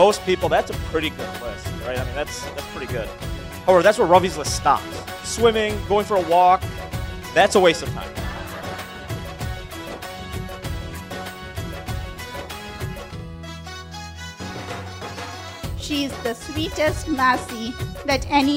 most people, that's a pretty good list, right? I mean, that's that's pretty good. However, that's where Ravi's list stops. Swimming, going for a walk, that's a waste of time. She's the sweetest Masi that any